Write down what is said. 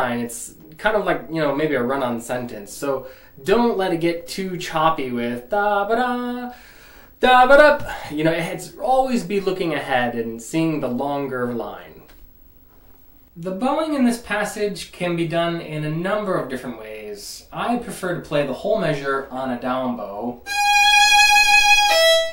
It's kind of like, you know, maybe a run on sentence. So don't let it get too choppy with da ba da da ba da, You know, it's always be looking ahead and seeing the longer line. The bowing in this passage can be done in a number of different ways. I prefer to play the whole measure on a down bow,